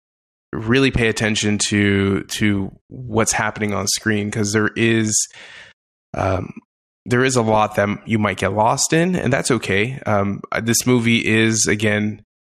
really pay attention to to what's happening on screen because there is um, there is a lot that you might get lost in, and that's okay. Um, uh, this movie is again